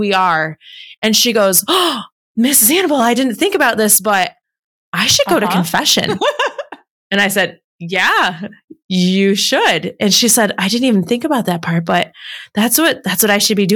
we are and she goes oh mrs annabelle i didn't think about this but i should go uh-huh. to confession And I said, yeah, you should. And she said, I didn't even think about that part, but that's what that's what I should be